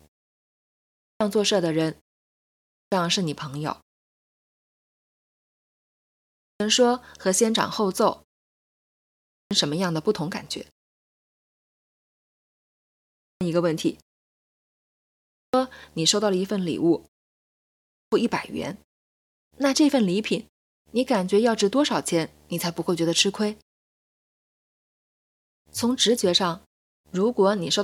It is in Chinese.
如样做事的人上是你朋友？第前说和先斩后奏，会什么样的不同感觉？一个问题。说你收到了一份礼物，付一百元，那这份礼品你感觉要值多少钱，你才不会觉得吃亏？从直觉上，如果你收